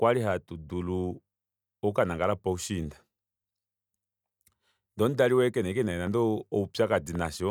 okwali hatu dulu okukanangala poushiinda ndee omudali woye kena aashike nande nande oupyakadi nasho